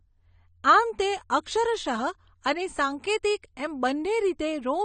આમ તે અક્ષરશ અને સાંકેતિક એમ બંને રીતે